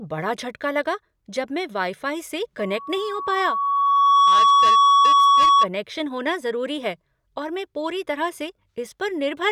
बड़ा झटका लगा जब मैं वाई फाई से कनेक्ट नहीं हो पाया। आजकल एक स्थिर कनेक्शन होना जरूरी है और मैं पूरी तरह से इस पर निर्भर